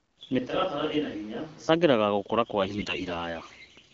Mĩtaratara ĩna hinya ĩcangagĩra gũkũra kwa ihinda iraya.